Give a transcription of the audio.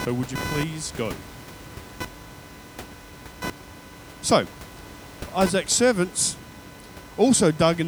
So would you please go? So, Isaac's servants also dug in